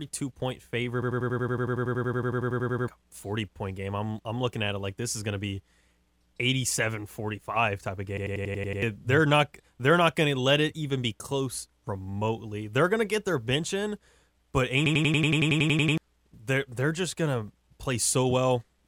32 point favor, a 40 point game. I'm I'm looking at it like this is going to be 87-45 type of game. it, they're mm. not they're not going to let it even be close remotely. They're going to get their bench in, but Angel they're they're just going to play so well.